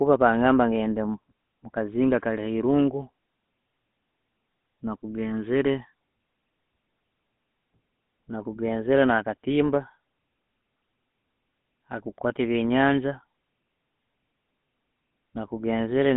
Kuba bangamba ngende mukazinga kali airungo, nakugenzere nakugenzere na katimba okukwata ebyenyangya, nakugenzere